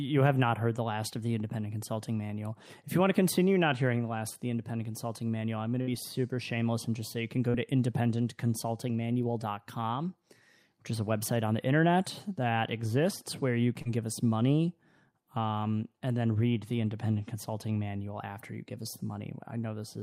you have not heard the last of the Independent Consulting Manual. If you want to continue not hearing the last of the Independent Consulting Manual, I'm going to be super shameless and just say you can go to independentconsultingmanual.com, which is a website on the internet that exists where you can give us money um, and then read the Independent Consulting Manual after you give us the money. I know this